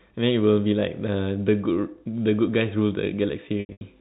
then it will be like the the good the good the good guys rule the Galaxy already